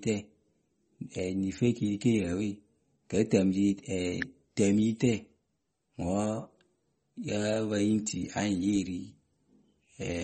eni fɨ ekeeri ke yǝ we, kɛɛtǝmɨyitǝ ŋwǝ wǝ́ yǝ́ǝ pǝ yǝ ŋ tii anyɩŋ yeh ri